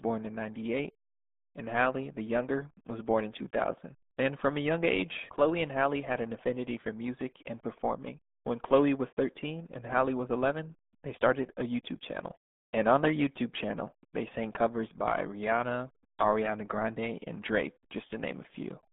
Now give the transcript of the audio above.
born in 98, and Halle, the younger, was born in 2000. And from a young age, Chloe and Halle had an affinity for music and performing. When Chloe was 13 and Halle was 11, they started a YouTube channel. And on their YouTube channel, they sang covers by Rihanna, Ariana Grande, and Drake, just to name a few.